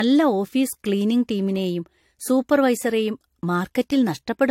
നല്ല office cleaning ടീമിനെയും സൂപ്പർവൈസറെയും മാർക്കറ്റിൽ നഷ്ടപ്പെടുമോ?